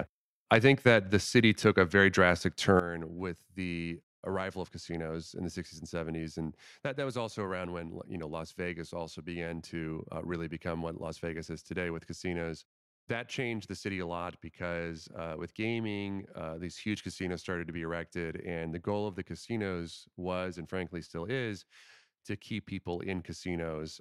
I think that the city took a very drastic turn with the arrival of casinos in the 60s and 70s and that, that was also around when you know las vegas also began to uh, really become what las vegas is today with casinos that changed the city a lot because uh, with gaming uh, these huge casinos started to be erected and the goal of the casinos was and frankly still is to keep people in casinos